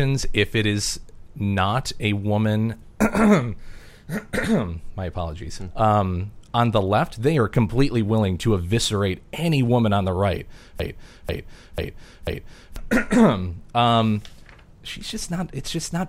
if it is not a woman my apologies. Um, on the left, they are completely willing to eviscerate any woman on the right for um, she's just not. It's just not